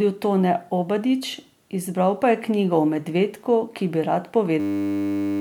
Tone Obadič, izbral pa je knjigo o medvedku, ki bi rad povedal